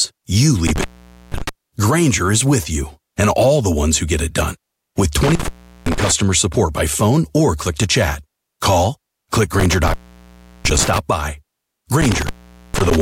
you leap Grainger is with you and all the ones who get it done. With customer support by phone or click to chat. Call, click stop by.